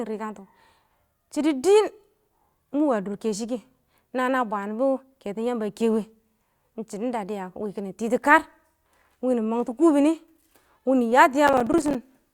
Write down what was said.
rɪkangtɔ shidi dɪɪn mɪ wa dʊr kɛshi ɪng na na bwaanbʊ kɛtʊn yamba a kɛ wɪ ɪng shɪdɔn da dɪya kɪnɪ tɪtɔ kaar ɪng wɪ nɪ mangtɔ kubini ɪng wɪ nɪ yatɔ yaan a dʊrshɪn nɪ,